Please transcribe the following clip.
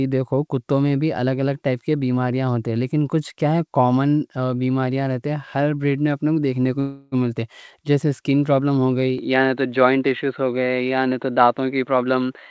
دیکھو، کتوں میں بھی الگ الگ ٹائپ کے بیماریاں رہتے۔ لیکن کچھ کائیں کوں کومن بیماریاں رہتے، ہر بریڈ میں اپنے کو دیکھنے کو ملتے۔ جیسے سکن پرابلم ہو جائے، یا نہ تو جوائنٹ ایشوز، یا نہ تو دانتوں کی پرابلم، یا